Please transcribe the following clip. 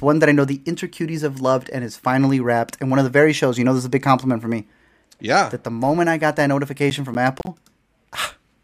one that I know the intercuties have loved and is finally wrapped. And one of the very shows, you know, this is a big compliment for me. Yeah. That the moment I got that notification from Apple,